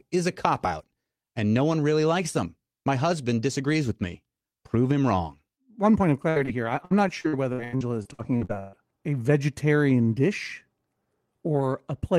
is a cop out, and no one really likes them. My husband disagrees with me. Prove him wrong. One point of clarity here I- am not sure whether Angela is talking about a vegetarian dish or a plate